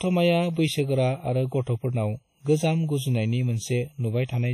अस्थमाया बैसोगोरा आरो गथ'फोरनाव गोजाम गुजुनायनि मोनसे नुबाय थानाय